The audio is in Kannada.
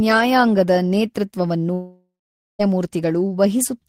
ನ್ಯಾಯಾಂಗದ ನೇತೃತ್ವವನ್ನು ನ್ಯಾಯಮೂರ್ತಿಗಳು ವಹಿಸುತ್ತಾರೆ.